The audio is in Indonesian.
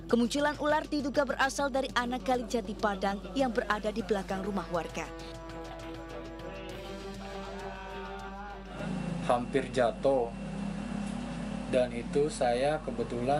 Kemunculan ular diduga berasal dari anak kali jati Padang yang berada di belakang rumah warga. Hampir jatuh, dan itu saya kebetulan